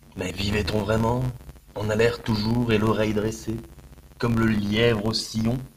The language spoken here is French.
Mais vivait-on vraiment ? En alerte toujours et l'oreille dressée, comme le lièvre au sillon.